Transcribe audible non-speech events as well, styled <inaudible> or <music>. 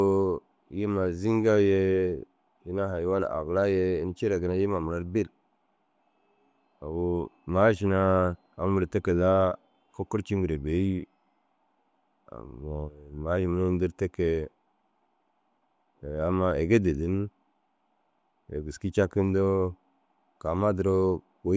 zukoo yima zîŋga ye ina hayiwana agira ye ini cire ginna yima mura ru bil. Agu maaši na au mere te kege ru daha fôkorciŋire bêi. <hesitation> Maaši mere dêri ini te kege <hesitation> ammaa ege didin. Ammaa ege didin. Gîskei cakindoo kaama duro